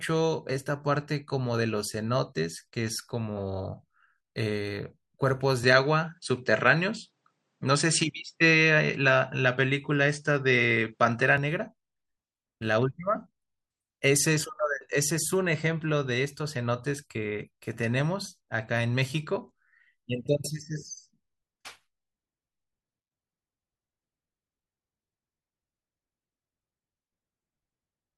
mucho esta parte como de los cenotes, que es como eh, cuerpos de agua subterráneos. No sé si viste eh, la, la película esta de Pantera Negra, la última. Ese es uno de- ese es un ejemplo de estos cenotes que, que tenemos acá en México. Y entonces, es-